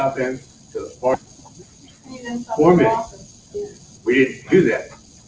south end to the far end. Four minutes. We didn't do that,